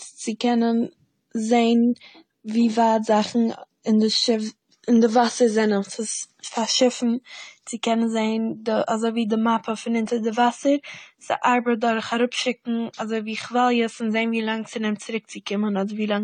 צו קענען ווי ווייט זאכן א- אין די שיף- אין די וואסער זענען. ס'איז פאר שיפן צו קענען זעהן די- אזויווי די מאפע פון אינטער די וואסער. ס'ארבעט דורך אראפשיקן אזויווי כווליות און זעהן ווי לאנג ס'נעמט צוריקצוקומען אדער ווי לאנג